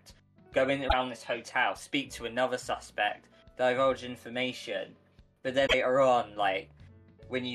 go in around this hotel, speak to another suspect, divulge information. But then later on, like, when